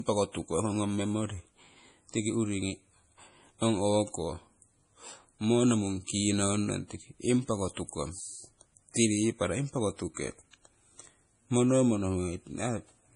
impako tukong ho ngong memory tiki uringi ong o'ko moo nomung kinonnong tiki impako tuukong, tiripara impako tuuke. Monomo nohungee